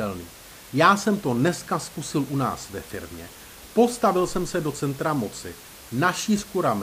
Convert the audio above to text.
Já jsem to dneska zkusil u nás ve firmě. Postavil jsem se do centra moci, na šířku ramen,